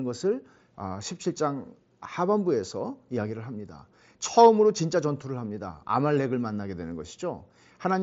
것을 17장 아, 하반부에서 이야기를 합니다. 처음으로 진짜 전투를 합니다. 아말렉을 만나게 되는 것이죠.